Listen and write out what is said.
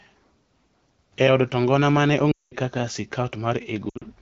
e od to ngona ma ne kaka Sikaut mar Eagle.